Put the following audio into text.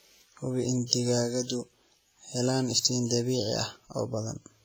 Hubi in digaagadu helaan iftiin dabiici ah oo badan.